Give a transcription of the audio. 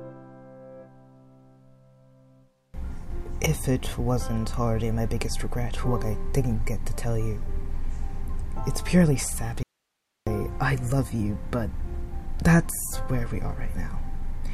If it wasn't already my biggest regret, what I didn't get to tell you, it's purely sappy say, I love you, but that's where we are right now.